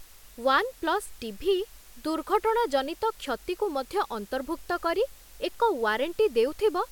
one plus TV' ଦୁର୍ଘଟଣାଜନିତ କ୍ଷତିକୁ ମଧ୍ୟ ଅନ୍ତର୍ଭୁକ୍ତ କରି ଏକ ୱାରେଣ୍ଟି ଦେଉଥିବ,